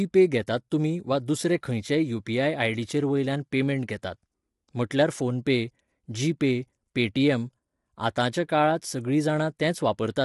Pay घेतात तुमी वा दुसरे खंयचेय युपीआय आयडीचेर वयल्यना पेमेंट घेतात. म्हटल्यार PhonePe, G pay, Paytm. आतांच्या काळांत सगळीं जाणां तेंच वापरतात